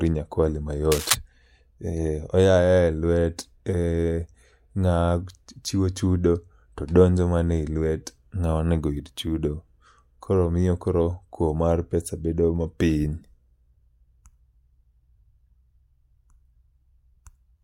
inya kwale mayot. Eh, oya ayae e lwet ng'a chiwo chudo to donjo mana e lwet ng'a onego yud chudo. Koro miyo koro kuo mar pesa bedo ma piny.